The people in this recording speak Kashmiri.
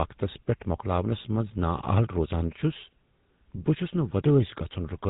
وقتس پیٹھ مۄکلاونَس منز نااہل روزان چھٗس ، بہٕ چھٗس نہٕ وۄدٲسۍ گژھٗن